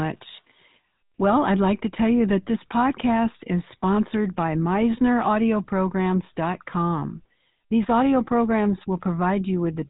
much. Well, I'd like to tell you that this podcast is sponsored by MisnerAudioprograms.com. These audio programs will provide you with the